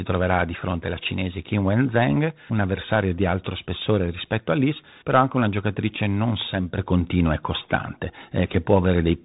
troverà di fronte la cinese Qin Wenzheng, un avversario di altro spessore rispetto a all'IS, però anche una giocatrice non sempre continua e costante, eh, che può avere dei